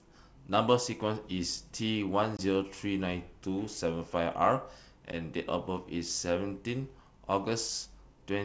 Number sequence IS T one Zero three nine two seven five R and Date of birth IS seventeen August